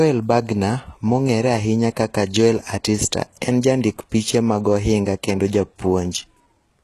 Joel Bergner, mong'ere ahinya kaka Joel Artista en jandik piche mag ohinga kendo japuonj